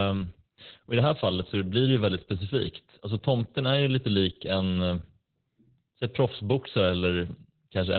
Um, och I det här fallet så blir det ju väldigt specifikt. Alltså Tomten är ju lite lik en uh, proffsboxare eller kanske